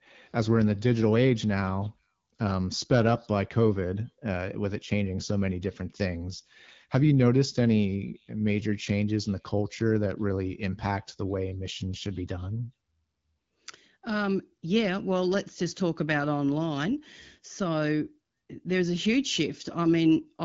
as we're in the digital age now um, sped up by COVID, uh, with it changing so many different things. Have you noticed any major changes in the culture that really impact the way missions should be done? Um, yeah, well, let's just talk about online. So there's a huge shift. I mean,